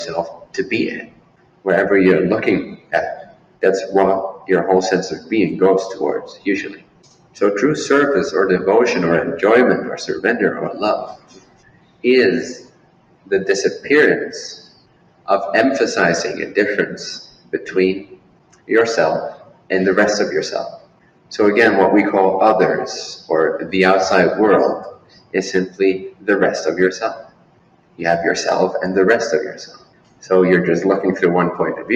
yourself to be it. Wherever you're looking at, that's what your whole sense of being goes towards, usually. So true service or devotion or enjoyment or surrender or love is the disappearance of emphasizing a difference between yourself and the rest of yourself. So again, what we call others or the outside world is simply the rest of yourself. You have yourself and the rest of yourself. So you're just looking through one point of view,